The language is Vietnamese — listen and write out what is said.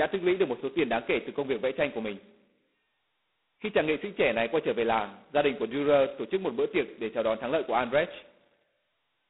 đã tích lũy được một số tiền đáng kể từ công việc vẽ tranh của mình. Khi chàng nghệ sĩ trẻ này quay trở về làng, gia đình của Dürer tổ chức một bữa tiệc để chào đón thắng lợi của Albrecht.